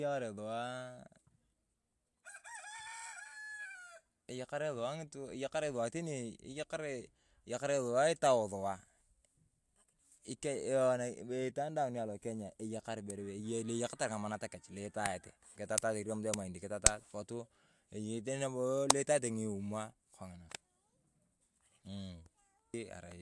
eyakere sua nabo eyakere sua aah eyakare sua eyakare sua itao sua. Itwaan daang niakenya eyakare nga’amanat kech na itaate. Kitaata toriamut emaidi kech, kitaata potuueya teni lu itaate ng’imwa kong’ina mmmmh arai